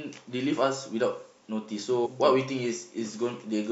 they leave us without notice so what we think is is gon~ they are